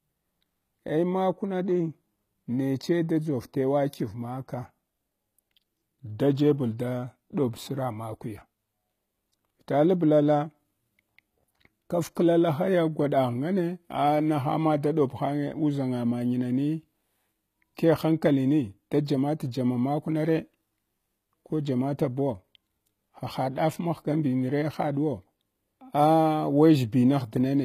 makwana nece dadʒov tewadkiv maka jebl da ɗob tsra makwiya ta labla kafklalahaya gwadghgame nahan ma da dobhange uʒanga manyanan keh hankalimi da jamatyama makware ko jamatabwo? Haha ɗaf maghgambinre ah we ʒshbinan dinane?